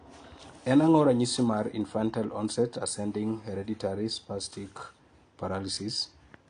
En ang'o ranyisi mar infantile onset ascending hereditary spastic paralysis?